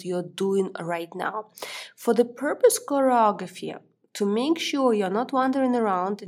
you're doing right now. For the purpose choreography, to make sure you're not wandering around